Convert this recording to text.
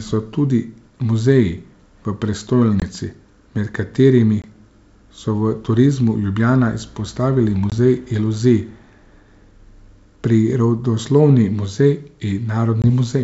so tudi muzeji v prestolnici, med katerimi so v Turizmu Ljubljana izpostavili Muzej iluzij, prirodoslovni muzej in Narodni muzej.